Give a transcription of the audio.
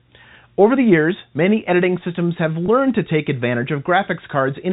Over the years, many editing systems have learned to take advantage of graphics cards in